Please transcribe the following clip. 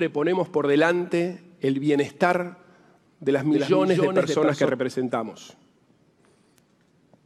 ponemos por delante el bienestar de las millones de personas que representamos.